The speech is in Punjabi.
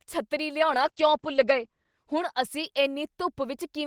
ਛੱਤਰੀ ਲਿਆਉਣਾ ਕਿਉਂ ਭੁੱਲ ਗਏ? ਹੁਣ ਅਸੀਂ ਇੰਨ੍ਹੀ ਧੁੱਪ ਵਿਚ ਕਿਵੇਂ